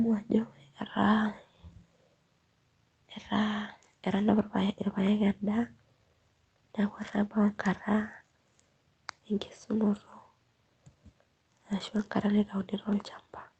ajo etaa enap irpaek endaa neeku etaa ebau enkata enkesunoto ashu enkata naitauni tolchamba.